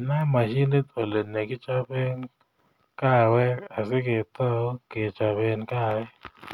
Inam mashinit oli negichape kaawek asigetau kechopen kaawek